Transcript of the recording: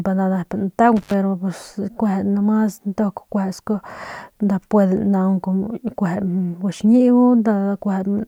pa nda nep ntaung pero nomas nduk sku nda puede lanaung kueje guaxñiu nda kueje